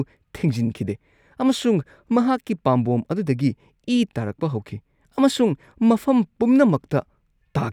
ꯊꯤꯡꯖꯤꯟꯈꯤꯗꯦ ꯑꯃꯁꯨꯡ ꯃꯍꯥꯛꯀꯤ ꯄꯥꯝꯕꯣꯝ ꯑꯗꯨꯗꯒꯤ ꯏ ꯇꯥꯔꯛꯄ ꯍꯧꯈꯤ ꯑꯃꯁꯨꯡ ꯃꯐꯝ ꯄꯨꯝꯅꯃꯛꯇ